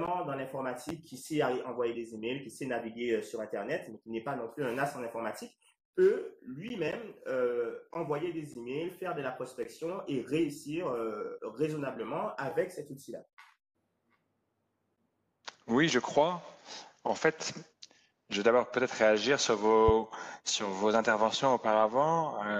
vraiment dans l'informatique, qui sait envoyer des emails, qui sait naviguer euh, sur Internet, qui n'est pas non plus un as en informatique, peut lui-même euh, envoyer des emails, faire de la prospection et réussir euh, raisonnablement avec cet outil-là. Oui, je crois. En fait, je vais d'abord peut-être réagir sur vos, sur vos interventions auparavant.